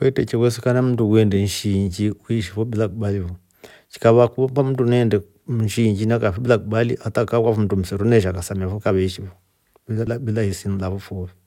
Kwetre chevesekana mndu uwende nshi yiinji kuishi fo bila kibali fo. chikava kwamba mndu neende- e nshii iingi kakaa fo bila kibali hata kaa kwafo mndu msero neesha kasamia fo kwafo kaveishi bila isini lako fo.